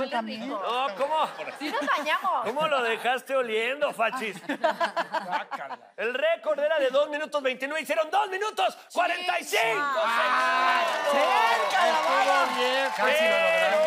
yo también. No, ¿cómo? Sí nos bañamos. ¿Cómo lo dejaste oliendo, fachis? El récord era de 2 minutos 29. Hicieron 2 minutos 45 ah. ¡Cerca Casi